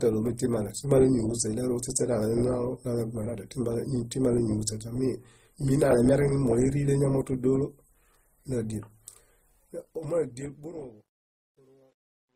óñitimale timalerniñile níñihusa iɭeru tiśenaleñonalo, tami minalemereŋ moleriile ñamotu dólo. Omadiel burũḃo, burũḃo